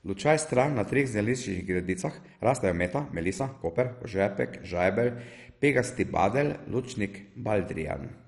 Lučaj stran na treh zeliščnih gredicah rastejo meta, melisa, koper, ožepek, žajbelj, pegasti badelj, lučnik, baldrijan...